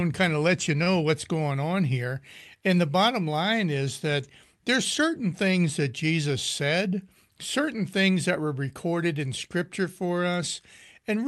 kind of lets you know what's going on here. And the bottom line is that there's certain things that Jesus said, certain things that were recorded in scripture for us. And